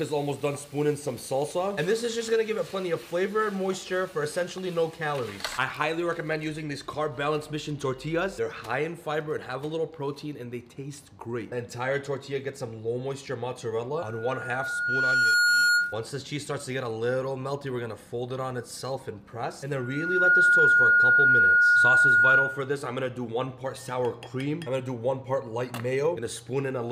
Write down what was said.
is almost done, spoon in some salsa. And this is just gonna give it plenty of flavor and moisture for essentially no calories. I highly recommend using these carb balanced mission tortillas. They're high in fiber and have a little protein and they taste great. The entire tortilla gets some low moisture mozzarella on one half spoon on your beef. Once this cheese starts to get a little melty, we're gonna fold it on itself and press and then really let this toast for a couple minutes. Sauce is vital for this. I'm gonna do one part sour cream. I'm gonna do one part light mayo. Gonna spoon in a